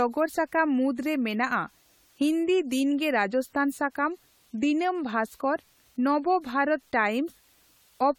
ᱰᱚᱜᱚᱨ ᱥᱟᱠᱟᱢ ᱢᱩᱫᱨᱮ ᱢᱮᱱᱟᱜᱼᱟ ᱦᱤᱱᱫᱤ ᱫᱤᱱᱜᱮ ᱨᱟᱡᱚᱥᱛᱷᱟᱱ ᱥᱟᱠᱟᱢ, ᱫᱤᱱᱟᱹᱢ ᱵᱷᱟᱥᱠᱚᱨ, ᱱᱚᱵᱚ ᱵᱷᱟᱨᱚᱛ ᱴᱟᱭᱤᱢᱚᱥ,